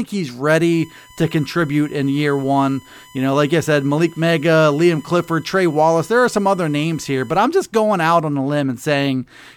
he's ready to contribute in year one. You know, like I said, Malick Meiga, Liam Clifford, Trey Wallace. There are some other names here, but I'm just going out on a limb and saying,